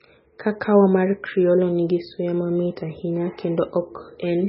Kakawa mar Criollo nigi suya mamit ahinya, kendo ok en